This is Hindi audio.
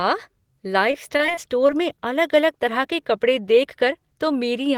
वाह, लाइफ़़स्टाइल स्टोर में अलग अलग तरह के कपड़े देखकर तो मेरी